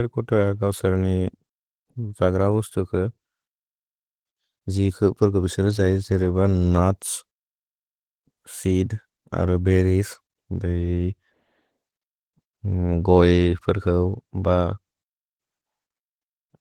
कुतु अगौ सर्नि जग्रौ स्तुके। जि के फिर्कु विसरे जै जेरेब नुत्स्। सीद् अर्बेरिस् बे गोइ फिर्कु ब।